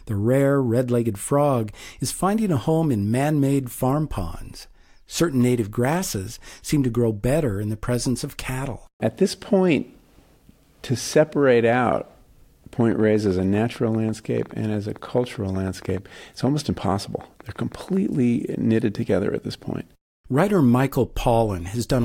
The rare red legged frog is finding a home in man made farm ponds. Certain native grasses seem to grow better in the presence of cattle. At this point, to separate out Point Reyes as a natural landscape and as a cultural landscape, it's almost impossible. They're completely knitted together at this point. Writer Michael Pollan has done